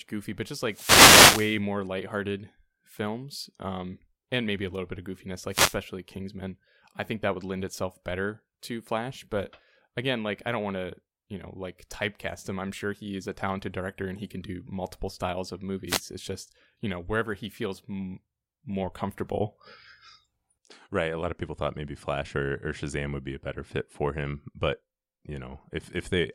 goofy, but just like w- way more lighthearted films, um, and maybe a little bit of goofiness, like especially Kingsman. I think that would lend itself better to Flash, but again, like I don't want to you know like typecast him. I'm sure he is a talented director and he can do multiple styles of movies. It's just you know wherever he feels m- more comfortable. Right. A lot of people thought maybe Flash or, or Shazam would be a better fit for him, but you know, if if they,